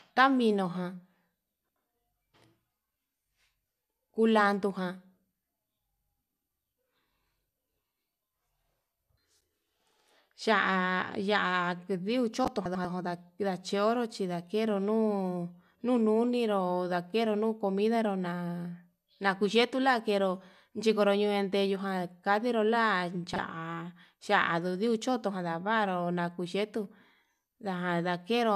taminojan kulandojan ya'á ya'á vio chojando ndakuida ndachoro chi ndakero, nuu nununiro ho ndakero nuu comida nro na nkuxhetu lakero nikonroño nuende jan, kandiro lan cha chadudui choko ndavaru nakuyetu tadakero